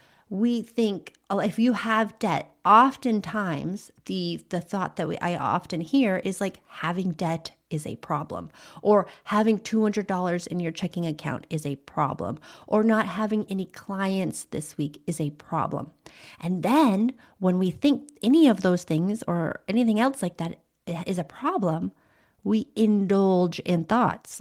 we think, oh, if you have debt, oftentimes the the thought that we, I often hear is like having debt is a problem, or having $200 in your checking account is a problem, or not having any clients this week is a problem. And then when we think any of those things or anything else like that eh, is a problem, we indulge in thoughts